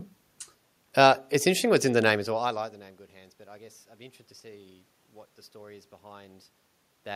Uh, it's interesting what's in the name as well. I like the name Good Hands, but I guess I'd be interested to see what the story is behind that